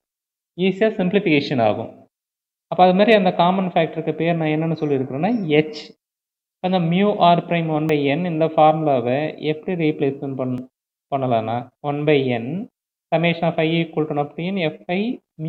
ஈஸியாக சிம்பிளிஃபிகேஷன் ஆகும் அப்போ அது மாதிரி அந்த காமன் ஃபேக்டருக்கு பேர் நான் என்னென்னு சொல்லியிருக்கிறேன்னா ஹெச் அந்த mu R prime one by n இந்த ஃபார்முலாவை எப்படி ரீப்ளேஸ்மெண்ட் பண் பண்ணலாம்னா one by N summation i equal to நப்டின் எஃப்ஐ